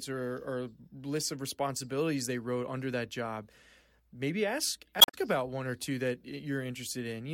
or, or lists of responsibilities they wrote under that job. Maybe ask ask about one or two that you're interested in. You